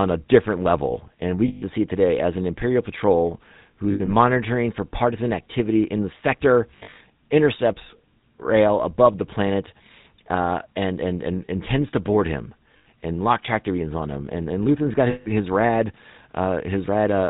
a different level. And we to see it today as an Imperial patrol who's been monitoring for partisan activity in the sector, intercepts Rail above the planet, uh, and, and, and intends to board him and lock tractor beams on him. And, and Luthen's got his, his rad uh, read a